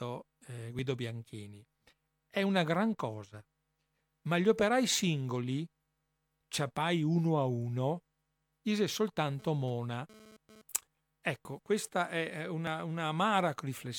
eh, Guido Bianchini, è una gran cosa, ma gli operai singoli, ciapai uno a uno, dice soltanto Mona, Ecco, questa è una, una amara riflessione,